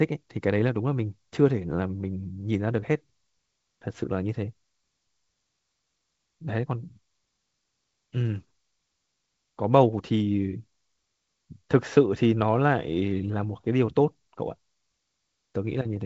thích ấy thì cái đấy là đúng là mình chưa thể là mình nhìn ra được hết thật sự là như thế đấy còn ừm, có bầu thì thực sự thì nó lại là một cái điều tốt cậu ạ tớ nghĩ là như